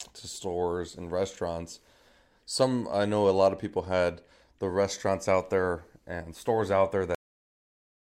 to stores and restaurants some i know a lot of people had the restaurants out there and stores out there that